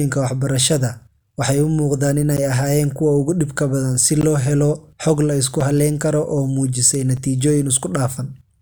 waxbarashada' waxay u muuqdaan inay ahaayeen kuwa ugu dhibka badan si loo helo xog la isku halleyn karo oo muujisay natiijooyin isku dhafan.